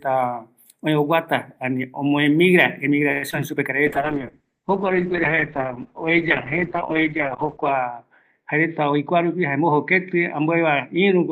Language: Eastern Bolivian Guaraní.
öë oguata, oeya jëtä, ojo vaera oeka ïrukotɨ tembiu, jukuraï oyakao reta,